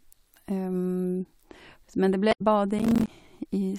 s Men det ble bading i